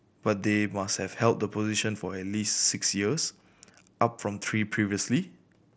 but they must have held the position for at least six years up from three previously